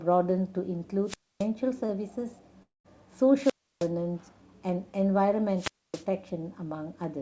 broadened to include financial services social governance and environmental protection among